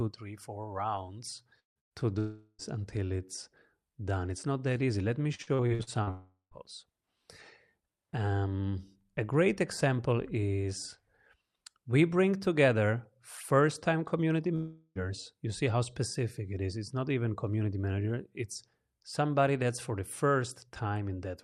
three, four rounds to do until it's done. It's not that easy. Let me show you some examples. Um, a great example is we bring together first time community managers. You see how specific it is. It's not even community manager, it's somebody that's for the first time in that